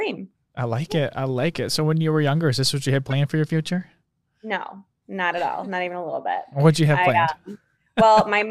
dream. I like it. I like it. So when you were younger, is this what you had planned for your future? No, not at all. Not even a little bit. What'd you have planned? I, um, uh, well, my